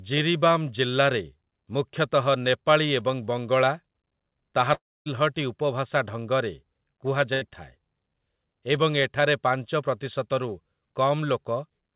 ଜିରିବାମ୍ ଜିଲ୍ଲାରେ ମୁଖ୍ୟତଃ ନେପାଳୀ ଏବଂ ବଙ୍ଗଳା, ତାହାର ସିଲ୍‌ହଟି ଉପଭାଷା ଢଙ୍ଗରେ, କୁହାଯାଇଥାଏ, ଏବଂ ଏଠାରେ ପାଞ୍ଚ ପ୍ରତିଶତରୁ କମ୍ ଲୋକ